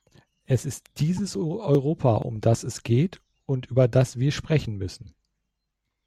Es ist dieses Europa, um das es geht und über das wir sprechen müssen.